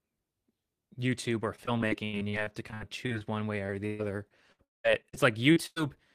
YouTube or filmmaking and you have to kind of choose one way or the other. But it's like YouTube